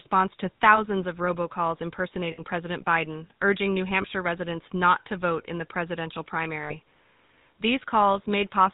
response to thousands of robocalls impersonating President Biden, urging New Hampshire residents not to vote in the presidential primary. These calls, made